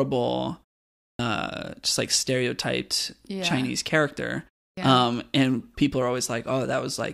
horrible, uh, just like stereotyped yeah. Chinese character. Yeah. Um, and people are always like, oh, that was like,